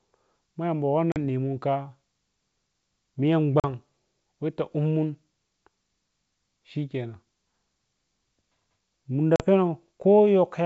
ma yamba wanna nimun kha niyangwan wata ummun shikenan munda penan kho yoh khayi